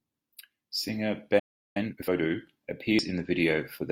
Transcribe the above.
Singer Ben Ofoedu appears in the video for the